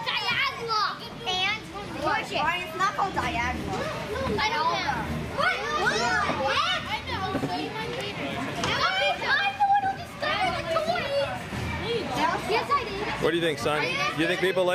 And? Worship. It's not called Diagonal. I don't know. What do you think, son? You think people